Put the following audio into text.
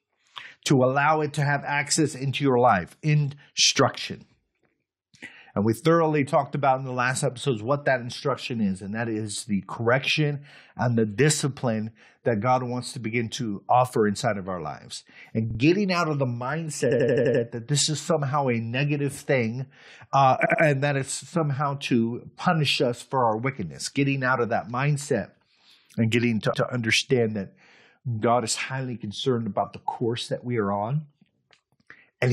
to allow it to have access into your life. Instruction. And we thoroughly talked about in the last episodes what that instruction is, and that is the correction and the discipline that God wants to begin to offer inside of our lives. And getting out of the mindset that this is somehow a negative thing uh, and that it's somehow to punish us for our wickedness. Getting out of that mindset and getting to understand that God is highly concerned about the course that we are on, and